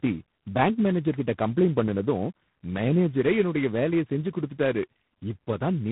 பத்தி பேங்க் மேனேஜர்கிட்ட கம்ப்ளைண்ட் பண்ணுனதும் மேனேஜரே என்னோட வேலைய செஞ்சு கொடுத்துட்டாரு, இப்ப தான்